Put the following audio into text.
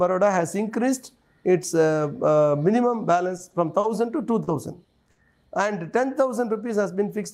Baroda has increased its uh, uh minimum balance from 1000 to 2000 and 10,000 rupees has been fixed